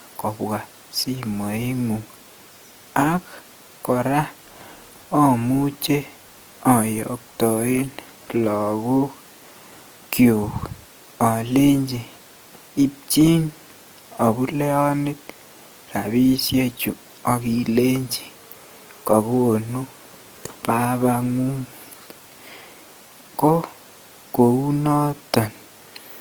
kobwa simoingung ak kora omuche oyoktoen kiakikyuk olenchi ibchin obuleyonit rabishechu ak ilenchi kokonu babangung ko kounoton